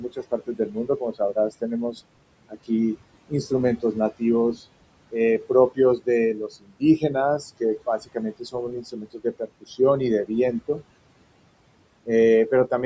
muchas partes del mundo. Como sabrás, tenemos aquí instrumentos nativos eh, propios de los indígenas, que básicamente son instrumentos de percusión y de viento, Eh, pero también